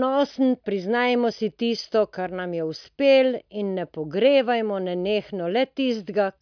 ponosni, priznajmo si tisto, kar nam je uspelo, in ne pogrevajmo nenehno le tistega,